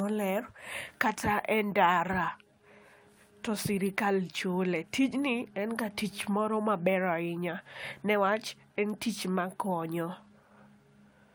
ler kata e ndara to sirikal chule. Tijni en ga tich moro maber ahinya newach en tich makonyo